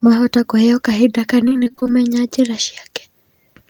Mahota kũheo kahinda Kanini kũmenyera njĩra ciake